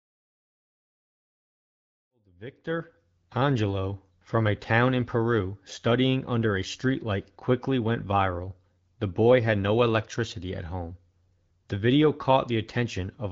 A video of 12 year old Victor Angelo from a town in Peru studying under a streetlight quickly went viral. The boy had no electricity at home. The video caught the attention of